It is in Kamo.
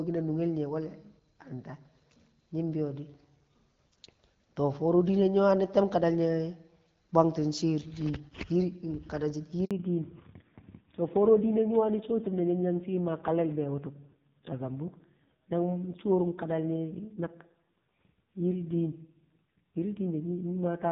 wokin le nunye nye̱ walle anta nyi̱ biyo̱ di foro̱ dine nyi wani temo kadal nye bwang tun shir diir iri n kada she to foro dinne nyi̱ wani ma kalel bewutum yang zambuk nyiwani corun kadal nye irin din iri din she ta nye maa